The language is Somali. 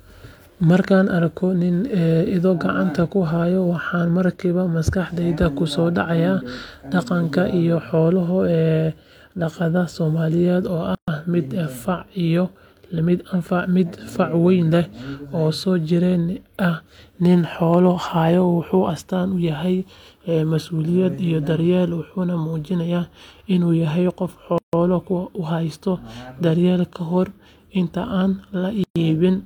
Markaan arko nin ido gacanta ku haya waxaa markiiba maskaxdayda ku soo dhacaya dhaqanka iyo xoolo-dhaqatada Soomaaliyeed oo ah mid fac weyn leh oo soo jireen ah nin xoolo haya wuxuu astaan u yahay masuuliyad iyo daryeel wuxuuna muujinayaa in uu yahay qof xoolaha u haysta daryeel ka hor inta aan la iibin